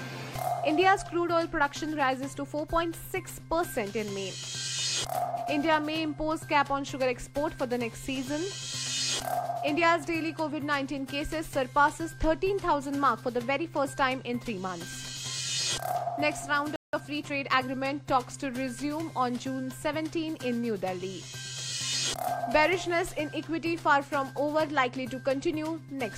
India's crude oil production rises to 4.6% in May. India may impose cap on sugar export for the next season. India's daily COVID-19 cases surpasses 13,000 mark for the very first time in 3 months. Next round of free trade agreement talks to resume on June 17 in New Delhi. Bearishness in equity far from over, likely to continue next